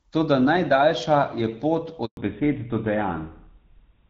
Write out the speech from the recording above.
Toda najdaljša je pot besed do dejanj.